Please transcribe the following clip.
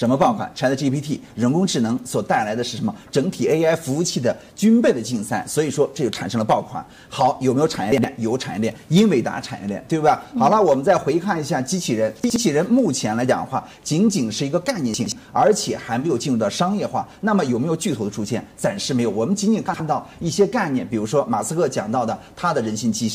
什么爆款？ChatGPT 人工智能所带来的是什么？整体 AI 服务器的军备的竞赛，所以说这就产生了爆款。好，有没有产业链？有产业链，英伟达产业链，对吧？好了，我们再回看一下机器人。机器人目前来讲的话，仅仅是一个概念性，而且还没有进入到商业化。那么有没有巨头的出现？暂时没有。我们仅仅看到一些概念，比如说马斯克讲到的他的人形机器